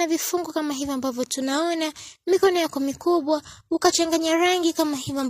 na vifungo kama hivyo ambavyo tunaona mikono yako mikubwa ukachanganya rangi kama hivyo